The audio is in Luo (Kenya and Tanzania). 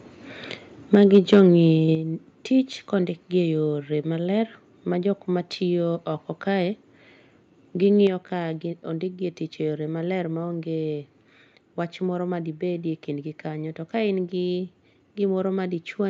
Magi jong'i tich kondik gi e yore maler ma jok matiyo oko kae gi ng'iyo ka ondik e tich e yore maler ma onge wach moro madi bedie e kind gi kanyo, to ka in gi gimoro madi chwanyi